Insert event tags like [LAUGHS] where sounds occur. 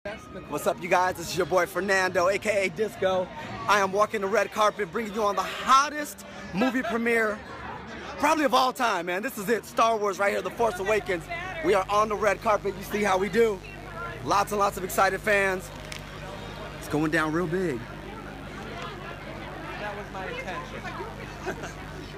What's up, you guys? This is your boy Fernando, aka Disco. I am walking the red carpet, bringing you on the hottest movie premiere, probably of all time, man. This is it, Star Wars, right here, The Force Awakens. We are on the red carpet. You see how we do. Lots and lots of excited fans. It's going down real big. That was my intention. [LAUGHS]